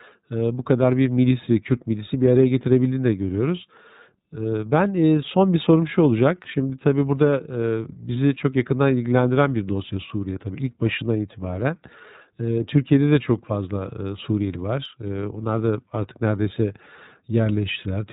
Ee, bu kadar bir milisi, Kürt milisi bir araya getirebildiğini de görüyoruz. Ee, ben e, son bir sorum şu olacak. Şimdi tabii burada e, bizi çok yakından ilgilendiren bir dosya Suriye tabii ilk başından itibaren. Ee, Türkiye'de de çok fazla e, Suriyeli var. Onlar da artık neredeyse yerleştiler,